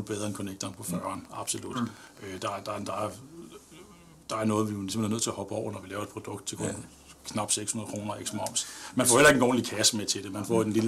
bedre end connectoren på 40'eren, mm. absolut. Mm. Øh, der, der, der, der er noget, vi simpelthen er nødt til at hoppe over, når vi laver et produkt til kunden. Ja knap 600 kroner ikke moms. Man får heller ikke en ordentlig kasse med til det. Man får en lille